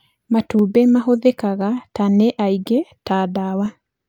Matumbĩ mahũthĩkaga ta nĩ aingĩ ta dawa